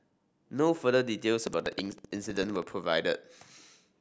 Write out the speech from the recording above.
no further details about the in incident were provided